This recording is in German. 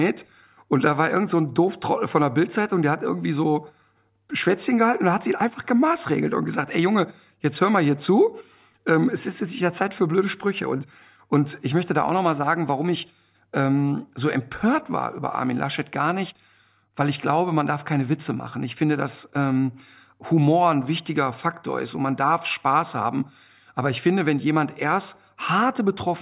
mit. Und da war irgend so ein Doof-Trottel von der Bildzeitung, der hat irgendwie so Schwätzchen gehalten und hat sie einfach gemaßregelt und gesagt, ey Junge, jetzt hör mal hier zu, ähm, es ist jetzt nicht der Zeit für blöde Sprüche. Und, und ich möchte da auch nochmal sagen, warum ich ähm, so empört war über Armin Laschet gar nicht, weil ich glaube, man darf keine Witze machen. Ich finde, dass ähm, Humor ein wichtiger Faktor ist und man darf Spaß haben. Aber ich finde, wenn jemand erst harte Betroffenheit